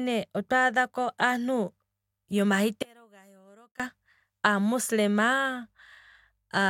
otwaadhako aantu yoma hiteelo ga yooloka, a muslim,